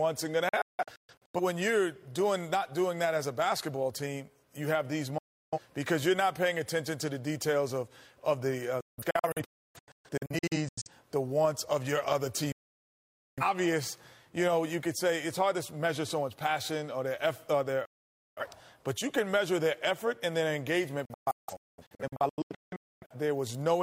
wants and gonna have. But when you're doing not doing that as a basketball team, you have these because you're not paying attention to the details of, of the, uh, the scouting report, the needs, the wants of your other teammates. obvious, you know, you could say it's hard to measure someone's passion or their, eff- or their, heart, but you can measure their effort and their engagement by film. Yeah. And by looking at that, there was no